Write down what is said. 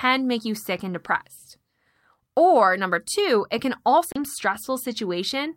can make you sick and depressed. Or number two, it can also stressful situation